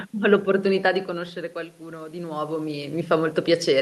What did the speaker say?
ho l'opportunità di conoscere qualcuno di nuovo, mi, mi fa molto piacere.